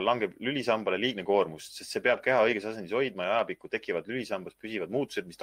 langeb lülisambale liigne koormus, sest see peab keha õiges asendis hoidma ja ajapikku tekivadki lülisambas püsivad muutused, mis